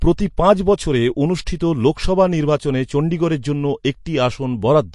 প্রতি পাঁচ বছরে অনুষ্ঠিত লোকসভা নির্বাচনে চণ্ডীগড়ের জন্য একটি আসন বরাদ্দ।